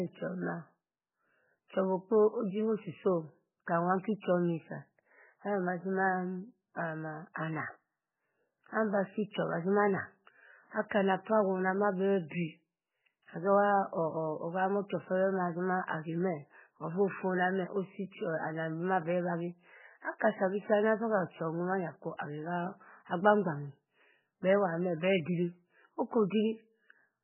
reh chow ma chow okpo ojiwo si soh kah-wan nki chow wah nsah amemba zima anah. akaa anah por a wone mah per bieh azoha owangho otohk abeh amah zima ahay meh ovoh oforah meh osi chow anah wah beh wahi akah sah bishi anah zoha chow nuunyh soh ah ey ha ogbangban eh beh wah meh beh diri okh diri